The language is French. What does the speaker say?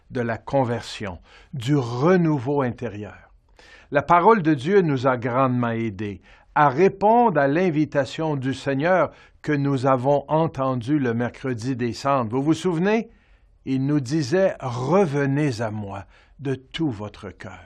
de la conversion, du renouveau intérieur. La parole de Dieu nous a grandement aidés à répondre à l'invitation du Seigneur que nous avons entendue le mercredi des cendres. Vous vous souvenez Il nous disait Revenez à moi de tout votre cœur.